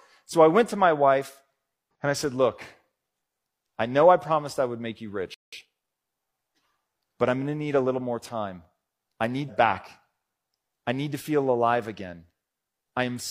So I went to my wife and I said, look, I know I promised I would make you rich, but I'm going to need a little more time. I need back. I need to feel alive again. I am